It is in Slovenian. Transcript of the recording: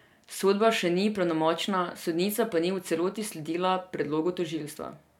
Sodba še ni pravnomočna, sodnica pa ni v celoti sledila predlogu tožilstva.